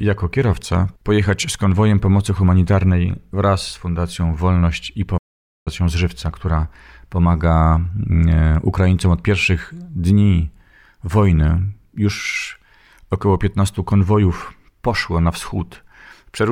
jako kierowca pojechać z konwojem pomocy humanitarnej wraz z Fundacją Wolność i Pomoc, Fundacją Zżywca, która pomaga mm, Ukraińcom od pierwszych dni wojny. Już około 15 konwojów poszło na wschód. Przeróżne